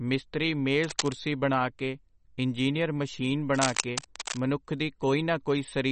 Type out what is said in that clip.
ਮਿਸਤਰੀ ਮੇਜ਼-ਕੁਰਸੀ ਬਣਾ ਕੇ, ਇੰਜੀਨੀਅਰ ਮਸ਼ੀਨ ਬਣਾ ਕੇ ਮਨੁੱਖ ਦੀ ਕੋਈ ਨਾ ਕੋਈ